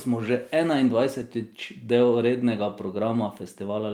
smo že enaindvajsetič del rednega programa Festivala